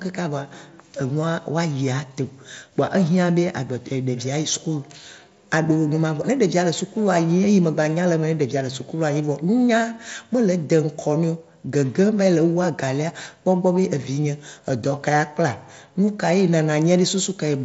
kaka vɔa, enuawo ayi ado kpoa ehiã be ɖevia ayi sukulu aɖo. Ne ɖevi le sukulua eyi me gba nya le emea, ne ɖevia le sukulua yim vɔ nunya mele de ŋkɔ nɛ o, gege vayi le wu agã lea, kpɔ gbɔ be evinye edɔka ya kpla? Nuka ye enana nyia ɖe, susu ka ye